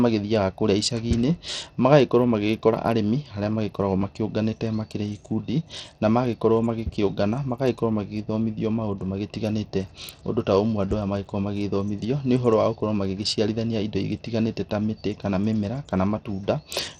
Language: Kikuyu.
magĩthiyaga kũrĩa ĩcagi-inĩ, magagĩkorwo magĩgĩkora arĩmi arĩa magĩkoragwo makĩũnganĩte makĩrĩ ikundi na magĩkorwo magĩkĩũngana magagĩkorwo magĩgĩthomithio maũndũ magĩtiganĩte. Ũndũ ta ũmwe andũ aya mangĩgĩkorwo magĩgĩthomithio nĩ ũhoro wa gũkorwo magĩciarithania ĩndo ĩgĩtiganĩte ta mwĩrĩ, kana mĩmera, kana matunda,